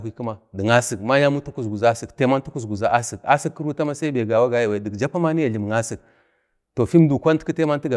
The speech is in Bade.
dik asik ma'yaamau tukuz-guza taman ti kug-guza asik, asik ba wai sai dik bai gawa agabai dik jappa mani ya jlimik asik be dau kwan taiman